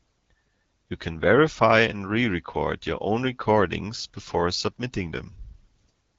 You can verify and re-record your own recordings before submitting them.